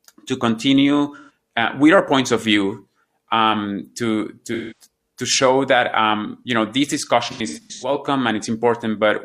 to continue uh, with our points of view um, to, to, to show that um, you know this discussion is is welcome and it's important, but